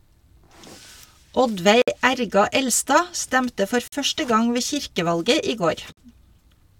Oddveig Erga Elstad stemte for første gang ved kirkevalget i går.